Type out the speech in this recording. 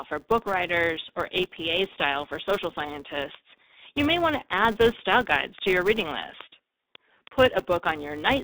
for book writers, or APA style for social scientists, you may want to add those style guides to your reading list. Put a book on your